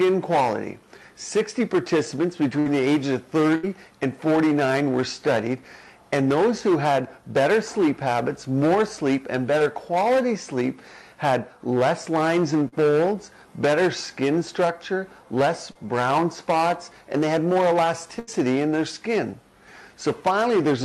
quality. 60 participants between the ages of 30 and 49 were studied, and those who had better sleep habits, more sleep, and better quality sleep had less lines and folds, better skin structure, less brown spots, and they had more elasticity in their skin. So finally, there's